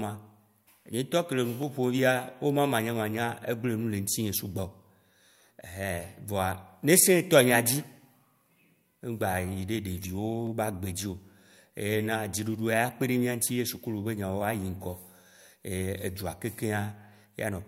Nye ŋtɔ ke le nuƒo ƒom fia, woma manyamanya egble nu le ŋtinye sugbɔ, ɛhein, vɔa, nesẽ tɔnyea dzi mgba yi ɖe ɖeviwo ba gbe dzi o. Yena dziɖuɖua ya kpe ɖe mìa ŋti ye sukulu be nyawo ya yi ŋkɔ, edzua kekem ya